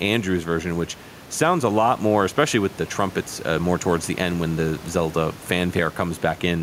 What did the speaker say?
Andrew's version, which sounds a lot more, especially with the trumpets uh, more towards the end when the Zelda fanfare comes back in,